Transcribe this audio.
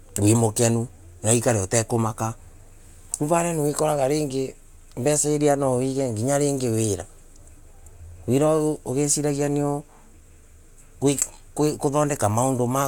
wi mukenu na uikare utakomaka, riu vari niwikoraga ranga mbeca iria nawawige nginya ringi inira wira uyu ugasiraga niu uigui kutothondeka maondo maku